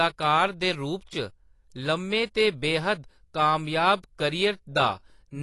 अदाकार दे रूप च लम्मे ते बेहद्द कामयाब करियर दा